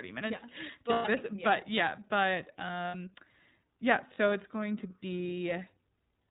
30 minutes yeah. do this, mean, yeah. but yeah, but um, yeah. So it's going to be